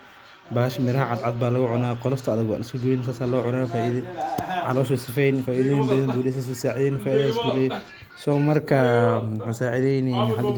cunaa faida badan ayeey